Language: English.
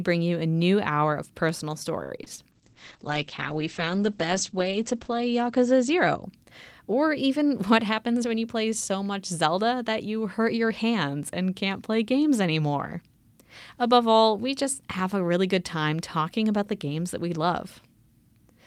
bring you a new hour of personal stories, like how we found the best way to play Yakuza Zero, or even what happens when you play so much Zelda that you hurt your hands and can't play games anymore. Above all, we just have a really good time talking about the games that we love.